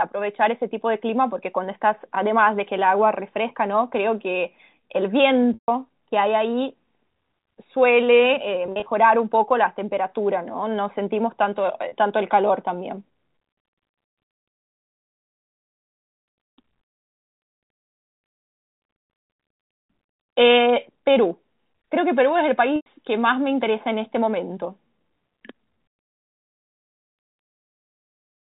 aprovechar ese tipo de clima, porque cuando estás, además de que el agua refresca, ¿no? Creo que el viento que hay ahí suele eh, mejorar un poco las temperaturas, ¿no? No sentimos tanto, eh, tanto el calor también. Eh, Perú. Creo que Perú es el país que más me interesa en este momento.